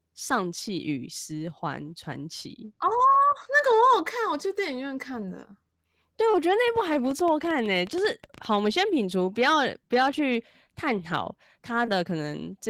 上汽与石环传奇》哦。那个我有看，我去电影院看的。对，我觉得那部还不错看呢。就是好，我们先品出，不要不要去探讨他的可能这